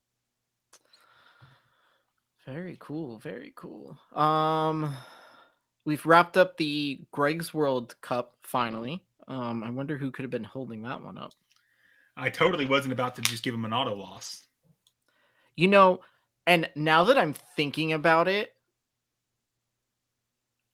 Very cool, very cool. Um we've wrapped up the Greg's World Cup finally. Um I wonder who could have been holding that one up. I totally wasn't about to just give him an auto loss. You know, and now that I'm thinking about it,